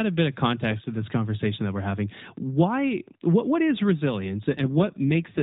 a bit of context to this conversation that we're having why what what is resilience and what makes